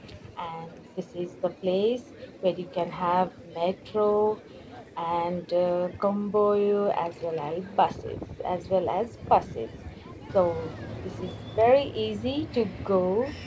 and this is the place where you can have metro and uh, combo as well as buses as well as buses so this is very easy to go